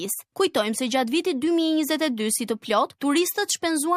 Kujtojmë se gjatë vitit 2022 si të plot, turistët shpenzuan